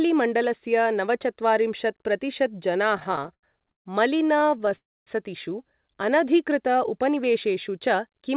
मण्डलस्य नवचत्वारिंशत् प्रतिशत् जनाः मलिन वसतिषु, अनधिकृत उपनिवेशेषु च